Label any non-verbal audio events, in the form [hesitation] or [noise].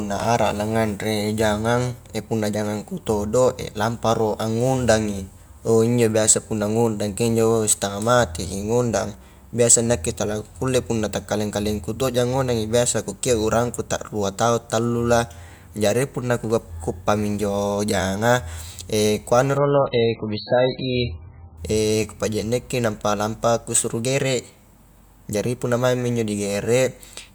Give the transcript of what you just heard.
punna ara a langanre jangang, [hesitation] punna jangangku todo [hesitation] lampa a ro angondangi, [hesitation] injo biasa punna ngondangki injo stangnga mati i ngondang, biasa nakke tala kukulle punna ta kaleng-kalengku to ja ngondangi, biasa ku kio urangku ta rua tau tallu lah, jari punna ku uppami injo jaganga, [hesitation] kuanu rolo [hesitation] ku bissai i, [hesitation] ku pa je'nekki nampa lampa kusuru gere, jari punna maingmi injo digere, [hesitation]